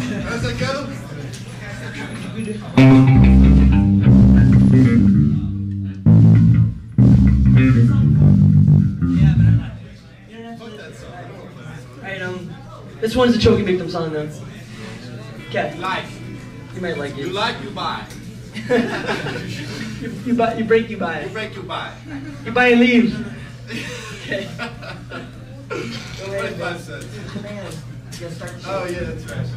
Um, this one's a choking victim song though. Okay. Like. You might like it. You like, you buy. you, you, buy, you break, you buy. You break, you buy. You buy and leave. okay. Go ahead, man. Man, you gotta start the oh, show. Oh yeah, that's right.